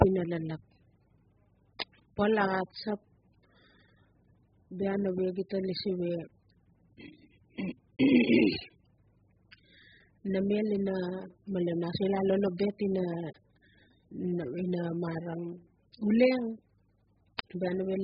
ina lelep pal axa tsap bia nave xeta lasi we namel ina malen ase laa lolobet ina uleng bia nave